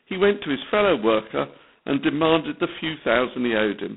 he went to his fellow worker and demanded the few thousand he owed him.